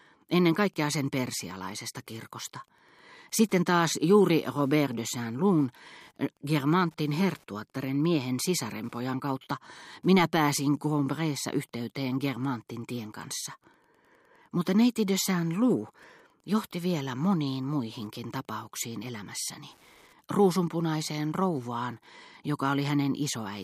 ennen kaikkea sen persialaisesta kirkosta. Sitten taas juuri Robert de Saint-Loun, Germantin herttuattaren miehen sisarenpojan kautta, minä pääsin Combreessa yhteyteen Germantin tien kanssa. Mutta neiti de Saint-Lou johti vielä moniin muihinkin tapauksiin elämässäni ruusunpunaiseen rouvaan, joka oli hänen isoäitinsä